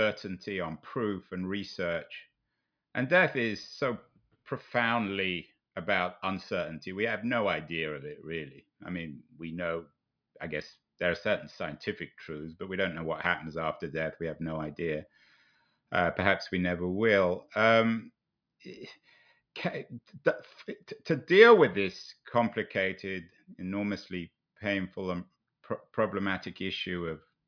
certainty, on proof and research. And death is so profoundly about uncertainty. We have no idea of it, really. I mean, we know, I guess, there are certain scientific truths, but we don't know what happens after death. We have no idea. Uh, perhaps we never will. Um, to deal with this complicated, enormously painful and pr- problematic issue of